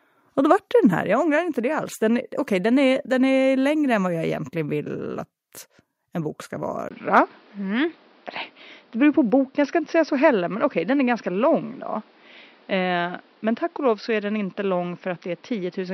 Och då vart det den här. Jag ångrar inte det alls. Den, okay, den, är, den är längre än vad jag egentligen vill att en bok ska vara. Mm det beror på boken, jag ska inte säga så heller, men okej, okay, den är ganska lång då. Eh, men tack och lov så är den inte lång för att det är 10